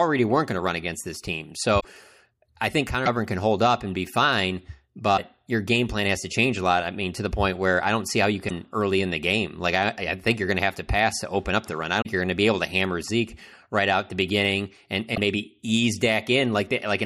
already weren't going to run against this team. So I think Connor McGovern can hold up and be fine, but your game plan has to change a lot. I mean, to the point where I don't see how you can run early in the game. Like I, I think you're going to have to pass to open up the run. I think you're going to be able to hammer Zeke right out the beginning and, and maybe ease Dak in like they, like in